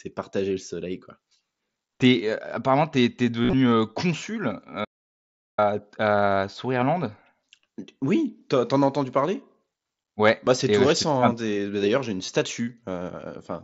partager le soleil. quoi. Euh, apparemment, tu es, devenu euh, consul à, à lande Oui, t'en as entendu parler Ouais. Moi, bah, c'est tout récent. Hein, bah, d'ailleurs, j'ai une statue. Euh, enfin,